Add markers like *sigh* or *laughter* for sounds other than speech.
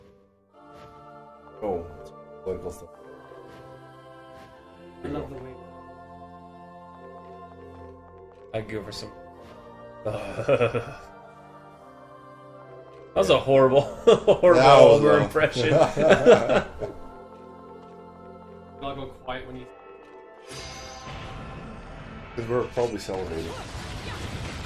Oh, it's political stuff. I love the way. I go for some. *laughs* that was a horrible, *laughs* horrible over impression. I'll *laughs* go quiet when you. Because we're probably celebrating.